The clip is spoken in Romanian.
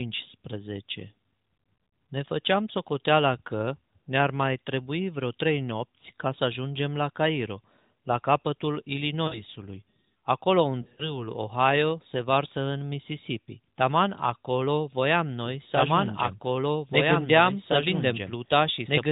15 Ne făceam socoteala că ne-ar mai trebui vreo trei nopți ca să ajungem la Cairo, la capătul Illinoisului, acolo unde râul Ohio se varsă în Mississippi. Taman acolo voiam noi să ajungem. Ne gândeam să vindem pluta și să